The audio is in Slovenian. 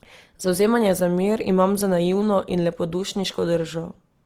Zavzemanje za mir imam za naivno in lepodušniško držo.